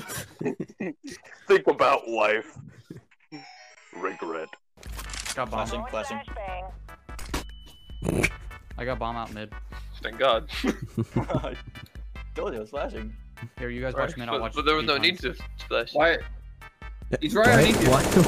Think about wife. Regret. Got bomb. Flashing, flashing. I got bomb out mid. Thank God. I told you was flashing. Here, you guys watch right. mid. I'll watch. But, but there was no times. need to splash. Why? He's right underneath you. Why?